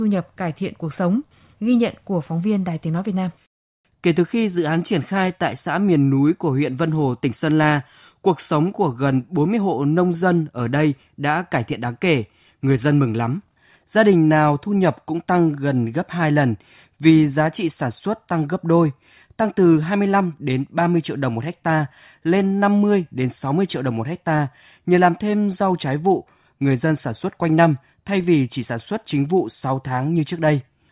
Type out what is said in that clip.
nhập cải thiện cuộc sống, ghi nhận của phóng viên Đài Tiếng Nói Việt Nam. Kể từ khi dự án triển khai tại xã miền núi của huyện Vân Hồ, tỉnh Sơn La, cuộc sống của gần 40 hộ nông dân ở đây đã cải thiện đáng kể. Người dân mừng lắm gia đình nào thu nhập cũng tăng gần gấp 2 lần vì giá trị sản xuất tăng gấp đôi, tăng từ 25 đến 30 triệu đồng một hecta lên 50 đến 60 triệu đồng một hecta nhờ làm thêm rau trái vụ, người dân sản xuất quanh năm thay vì chỉ sản xuất chính vụ 6 tháng như trước đây.